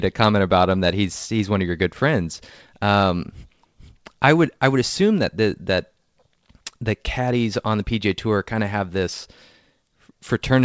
a comment about him that he's he's one of your good friends. Um, I would I would assume that the, that the caddies on the PGA Tour kind of have this fraternity